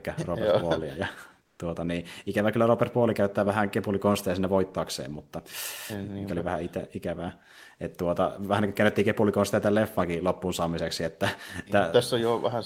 Robert Wallia. tuota, niin, ikävä kyllä Robert Pauli käyttää vähän kepulikonsteja sinne voittaakseen, mutta niin, oli vähän itä, ikävää. Et tuota, vähän niin kerättiin kepulikonsteja tämän leffakin loppuun saamiseksi. Että, niin, tää... Tässä on jo vähän